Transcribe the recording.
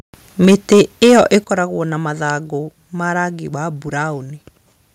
Mĩtĩ ĩyo ĩkoragwo na mathangũ ma rangi wa burauni.